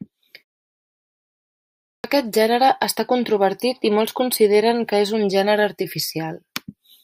aquest gènere està controvertit i molts consideren que és un gènere artificial.